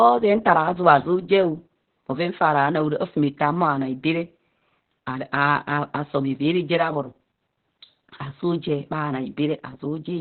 soo zee nta ra zuazu je o bhoven faa ra nang ara afumeto a huma bhanai bee re a asobho evere je re abhoro ara zuu je bhanai bee re azuu je